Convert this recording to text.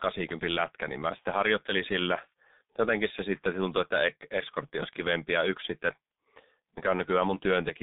80 lätkä, niin mä sitten harjoittelin sillä. Jotenkin se sitten tuntui, että eskortti olisi kivempi ja yksi sitten, mikä on nykyään mun työntekijä